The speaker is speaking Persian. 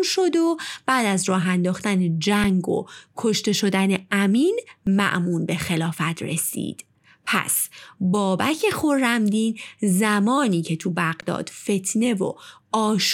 شد و بعد از راه انداختن جنگ و کشته شدن امین معمون به خلافت رسید پس بابک خورمدین زمانی که تو بغداد فتنه و آشوب